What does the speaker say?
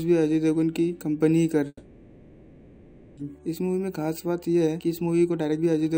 भी अजय देवगन की कंपनी ही कर इस मूवी में कहा खास बात यह है कि इस मूवी को डायरेक्ट भी अजय